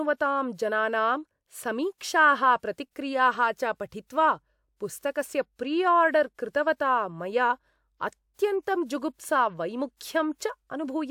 प्राप्नुवतां जनानां समीक्षाः प्रतिक्रियाः च पठित्वा पुस्तकस्य प्रिआर्डर् कृतवता मया अत्यन्तं जुगुप्सा वैमुख्यं च अनुभूयते।